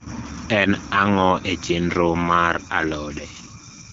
en ang`o e chendro mar alode